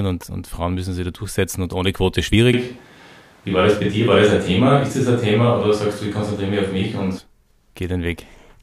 und, und Frauen müssen sie da durchsetzen und ohne Quote schwierig. Wie war das bei dir? War das ein Thema? Ist das ein Thema? Oder sagst du, ich konzentriere mich auf mich und gehe den Weg?